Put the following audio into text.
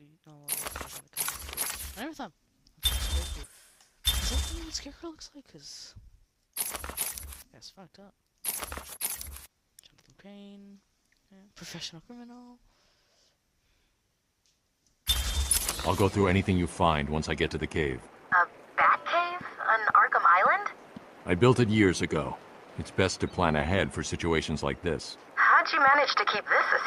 be normal. I never thought Scarecrow looked that what Scarecrow looks like? Cause that's fucked up. Jonathan Crane, yeah. professional criminal. I'll go through anything you find once I get to the cave. A bat cave on Arkham Island? I built it years ago. It's best to plan ahead for situations like this. How'd you manage to keep this a